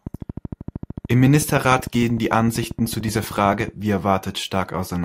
Im Ministerrat gehen die Ansichten zu dieser Frage, wie erwartet, stark